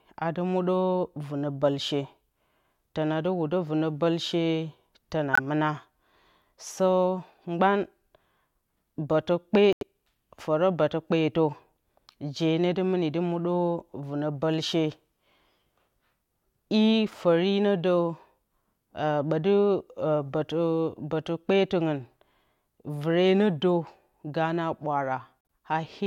adɨ mudǝ vɨnǝ bǝlshe tɨna du vɨnǝ bǝlshe tina mɨna sǝ mgban ɓutɨ kpe fǝrǝ bǝtí kpeetǝ, ji ne dɨ muni dɨ minǝ vɨnǝ bǝ́lshe e fǝri nedú bǝti bǝtɨ bǝtɨ kpeetɨngɨn vɨri nǝdǝ ganǝ a bwaara a